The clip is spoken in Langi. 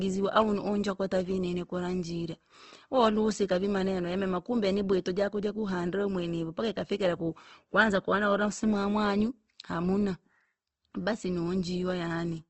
asingiziwa au nianjokota vinini kulanjire, waluhusika vi maneno yamema kumbe nibwito jaku jakuhandre mwenevya mpaka yakafikire ku- kwanza kuona msimu wa mwanyu, hamuna. Basi nonjiyo yaani.